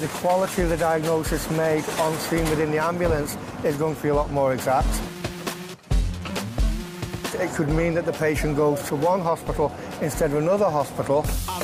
the quality of the diagnosis made on scene within the ambulance is going to be a lot more exact it could mean that the patient goes to one hospital instead of another hospital.